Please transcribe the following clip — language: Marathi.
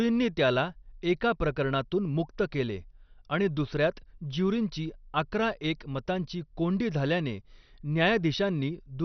ज्यूरींनी त्याला एका प्रकरणातून मुक्त केले आणि दुसऱ्यात ज्यूरींची अकरा एक मतांची कोंडी झाल्याने न्यायाधिशांनी